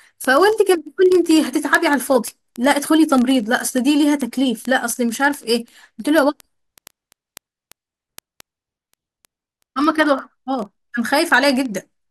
فوالدي كان بيقول لي انت هتتعبي على الفاضي لا ادخلي تمريض لا اصل دي ليها تكليف لا اصل مش عارف ايه قلت له يا بابا هما كانوا اه كان خايف عليا جدا